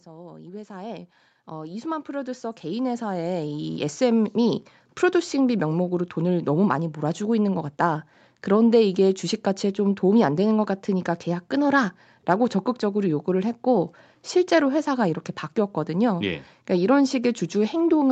해서 이 회사에 어, 이수만 프로듀서 개인 회사에 이 SM이 프로듀싱비 명목으로 돈을 너무 많이 몰아주고 있는 것 같다. 그런데 이게 주식 가치에 좀 도움이 안 되는 것 같으니까 계약 끊어라. 라고 적극적으로 요구를 했고, 실제로 회사가 이렇게 바뀌었거든요. 예. 그러니까 이런 식의 주주 행동을